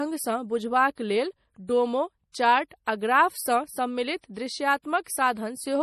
ढङ्गसँ बुझबाक लेल डोमो, चार्ट आ ग्राफ सँ सम्मिलित दृशयात्मक साधन सेहो